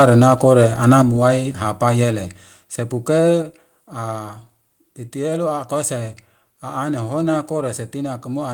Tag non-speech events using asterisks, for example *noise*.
renakore anaamu wai hapayele sepuke *hesitation* pitiyelo akose a'anehona kore setina kmoane